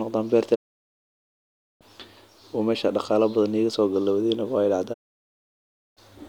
lahaa beertay u maysha dhaqaale badan, niyaga soo galaw dayna waydacda.